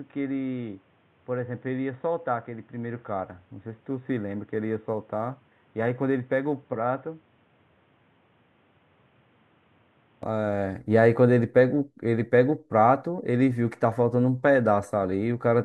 que ele, por exemplo, ele ia soltar aquele primeiro cara. Não sei se tu se lembra que ele ia soltar. E aí quando ele pega o prato, eh, e aí quando ele pega o, ele pega o prato, ele viu que tá faltando um pedaço ali, e o cara